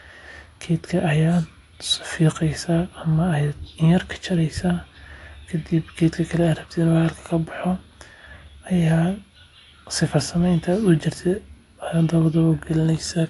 waa fiqeysa dabada ayaa ka galineysa